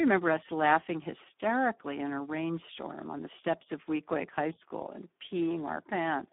remember us laughing hysterically in a rainstorm on the steps of Weequahic High School and peeing our pants.